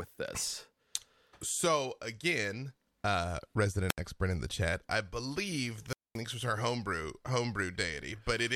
with this. So again, uh, resident expert in the chat, I believe phoenix was her homebrew homebrew deity, but it